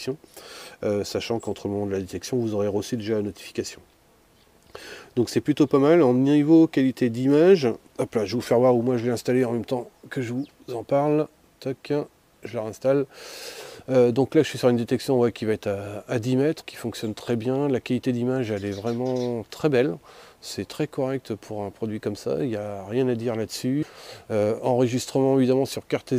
sachant qu'entre le moment de la détection, vous aurez reçu déjà la notification. Donc c'est plutôt pas mal. En niveau qualité d'image, hop là, je vais vous faire voir où moi je l'ai installé en même temps que je vous en parle. Toc, je la réinstalle. Euh, donc là, je suis sur une détection qui va être à, à 10 mètres, qui fonctionne très bien. La qualité d'image, elle est vraiment très belle c'est très correct pour un produit comme ça, il n'y a rien à dire là-dessus. Euh, enregistrement évidemment sur carte